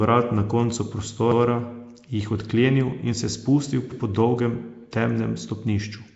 vrat na koncu prostora, jih odklenil in se spustil po dolgem temnem stopnišču.